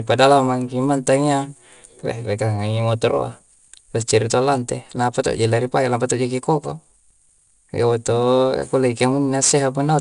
pedalamangki mantang iyya, beh rekangngangi motoroa, lacciri taua allante. Na apa to'ji la ri pake, lampa to'jaki ri koko. E oto akkulle jaki kamunnina asseha punna